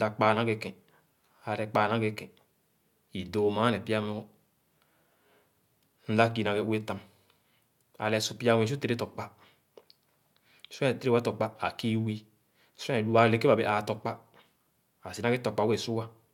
kpaa na ghe kẽ, alẽ kpaa na ghe kẽn. I doo mããn ne pya muogo. Mda kii na ghe ue tam, alé su pya nwii su tẽrẽ tɔkpa. Sor e’ tèrè tɔkpa, ã kii wii. Sor é lua alekẽ ba bẽẽ ãã tɔkpa, ã si na ghe tɔkpa wẽẽ su wa